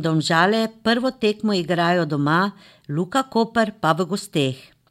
Domžale prvo tekmo igrajo doma, Luka Koper pa v gosteh.